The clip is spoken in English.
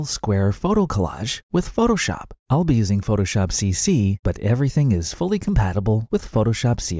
square photo collage with Photoshop. I'll be using Photoshop CC, but everything is fully compatible with Photoshop